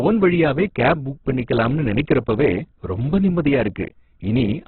Phone வழியாவே cab book பண்ணிக்கலாம்னு நனைக்கறப்பவே ரொம்ப நிம்மதியா இருக்கு. இனி